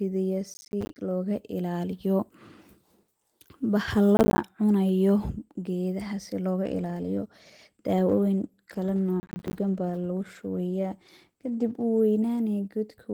luguridaya si logailaliyo bahalada cunayo gedaha dawoyin kala nooc duwan aya lugushubaya kadib wu weynanaya gedka